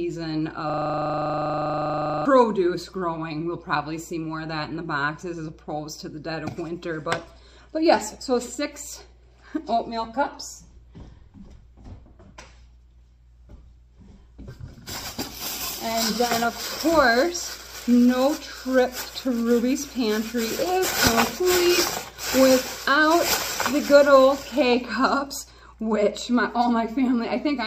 season of produce growing. We'll probably see more of that in the boxes as opposed to the dead of winter. But, but yes, so six oatmeal cups. And then, of course, no trip to Ruby's Pantry is complete without the good old K-Cups, which my all my family, I think